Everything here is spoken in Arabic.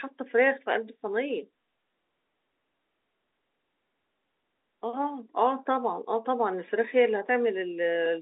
حاطة فراخ في قلب الصينية اه اه طبعا اه طبعا الفراخ هي اللي هتعمل ال-